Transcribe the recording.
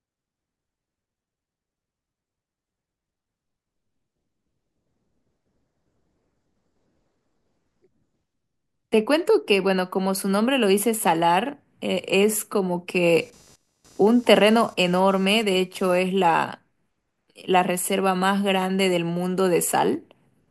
te cuento que, bueno, como su nombre lo dice, salar, eh, es como que un terreno enorme, de hecho es la, la reserva más grande del mundo de sal.